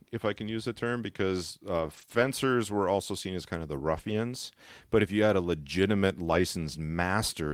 if I can use the term, because uh, fencers were also seen as kind of the ruffians. But if you had a legitimate licensed master,